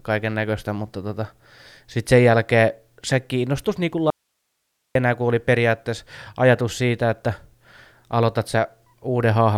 kaiken näköistä, mutta tota, sitten sen jälkeen se kiinnostus niin kuin enää, kun oli periaatteessa ajatus siitä, että aloitat sä uuden hahmon